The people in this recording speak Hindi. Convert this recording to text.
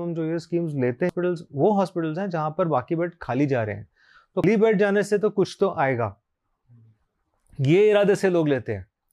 जो ये स्कीम्स लेते हॉस्पिटल्स वो हॉस्पिटल्स हैं जहाँ पर बाकी बेड खाली जा रहे हैं तो खाली बेड जाने से तो कुछ तो आएगा ये इरादे से लोग लेते हैं